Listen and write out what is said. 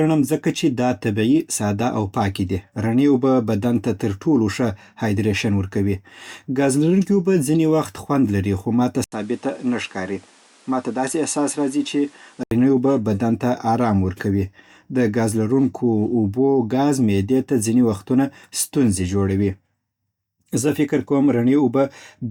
ګڼم ځکه چې دا طبیعي، ساده او پاکې دي. رڼې اوبه بدن ته تر ټولو ښه هایډرېشن ورکوي. ګازلرونکې اوبه ځینې وخت خوند لري، خو ما ته ثابته نه ښکاري. ما ته داسې احساس راځي چې رڼې اوبه بدن ته آرام ورکوي. د ګازلرونکې اوبو ګاز معدې ته ځینې وختونه ستونزه جوړوي. زه فکر کوم رڼې اوبه